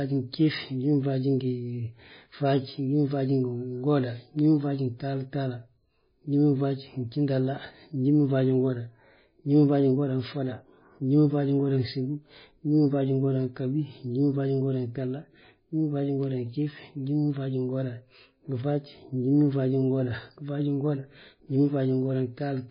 faaj ngi gjiif, njimin faaj ngi faaj, njimin faaj ngi ngooda, njimin faaj ngi gtahtaala, njimin faaj ngi gjintahla, njimin faajingooda, njimin faajingooda ngi ffoda, njimin faajingooda ngi gsibi, njimin faajingooda ngi ghabi, njimin faajingooda ngi gtahla, njimin faajingooda ngi gjiif, njimin faajingooda ngi faaj, njimin faajingooda ngi faajingooda, njimin faajingooda ngi gtahtaala,